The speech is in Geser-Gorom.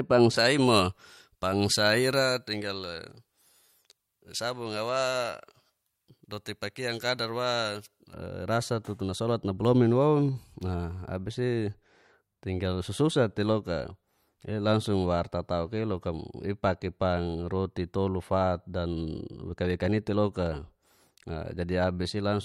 pang sa i mo pang sa ira tinggal e sabung a wa dotik pakiang kadar wa a rasa tutu nasolat nabolomin woun a abis i tinggal sususak teiloka i langsung wa ar ta tauk i loka mo i paki pang roti tolu fat dan wekan wekan i teloka a jadi abis i langsung